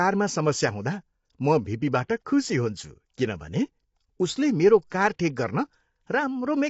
कारमा समस्या हुँदा, म भिपीबाट खुसी हुन्छु किनभने उसले मेरो कार ठिक गर्न राम्रो